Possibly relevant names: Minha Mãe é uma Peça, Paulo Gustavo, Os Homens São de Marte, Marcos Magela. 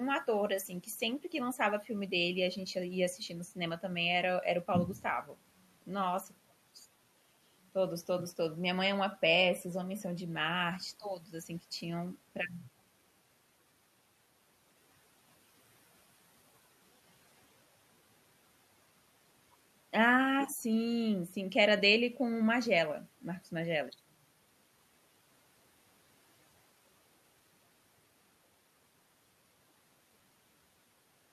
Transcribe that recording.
um ator, assim, que sempre que lançava filme dele, a gente ia assistir no cinema também, era, era o Paulo Gustavo. Nossa, todos, todos, todos. Minha Mãe é uma Peça, Os Homens São de Marte, todos, assim, que tinham pra... Ah, sim, sim, que era dele com o Magela, Marcos Magela.